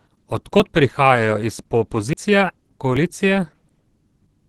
Od kod prihajajo, iz opozicije, koalicije?